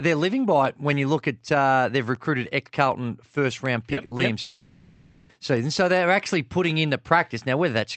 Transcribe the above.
living by it. When you look at uh, they've recruited ex Carlton first round pick yep, Liam yep, season, so they're actually putting into practice now. Whether that's